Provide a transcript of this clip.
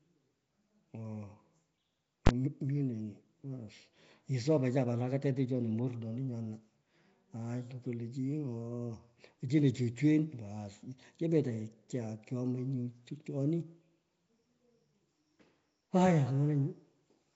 oo minee, baas, kisopecha pat ketichoni mornoni nyona. aai kolo chi, awoo ochino chuchwin, baas, kepetecha nyu kyomi tuchoni oyaa aai nyuu